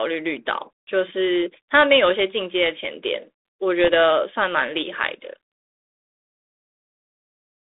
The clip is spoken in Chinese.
虑绿岛，就是它那边有一些进阶的潜点，我觉得算蛮厉害的。